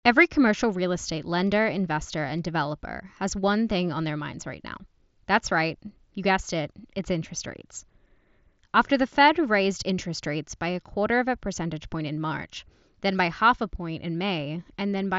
Every commercial real estate lender, investor, and developer has one thing on their minds right now. That's right, you guessed it, it's interest rates. After the Fed raised interest rates by a quarter of a percentage point in March, then by half a point in May, and then by